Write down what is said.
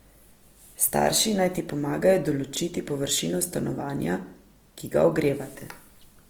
Starši naj ti pomagajo določiti površino stanovanja, ki ga ogrevate.